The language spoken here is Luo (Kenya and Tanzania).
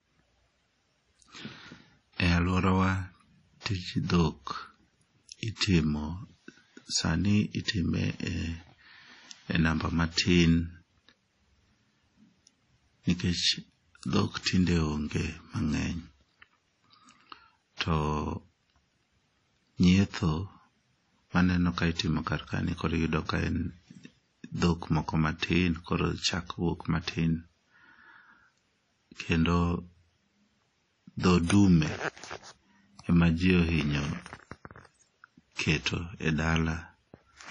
E aluorawa tij dhok itimo sani itime e namba matin nikech dhok tinde onge mang'eny. To nyietho maneno ka itimo kar kae ni kori yudo ka en dhok moko matin koro chak wuok matin , kendo dho dume ema jii ohinyo keto e dala